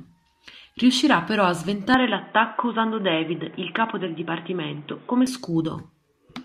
Riuscirà però a sventare l'attacco usando David, il capo del Dipartimento, come scudo.